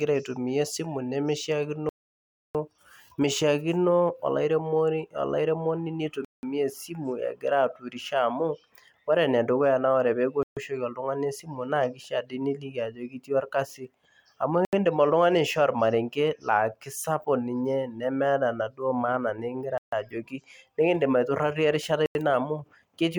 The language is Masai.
aitumia esimu nemeishiakino meishiakino olairemoni neitumia esimu egira aturisho amu ore enedukuya naa ore pekiwoshoki oltung'ani esimu naa kishia dii niliki ajoki itii orkasi amu ekindim oltung'ani aishoo ormarenge laa kisapuk ninye nemeeta enaduo maana nikingira ajoki nekindim aiturrarie erishata ino amu ketii